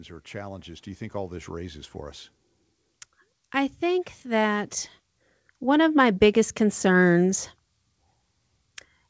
or challenges do you think all this raises for us? I think that one of my biggest concerns